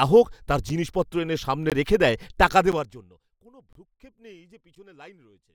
গ্রাহক তাঁর জিনিসপত্র এনে সামনে রেখে দেয় টাকা দেওয়ার জন্য, কোনও ভ্রূক্ষেপ নেই যে পিছনে লাইন রয়েছে!